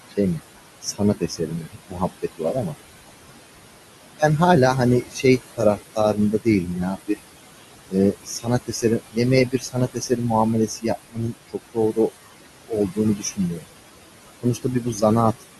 şey mi? Sanat eseri mi? Muhabbeti var ama ben hala hani şey taraftarında değilim ya. Bir e, sanat eseri yemeğe bir sanat eseri muamelesi yapmanın çok doğru olduğunu düşünmüyorum. Sonuçta bir bu zanaat.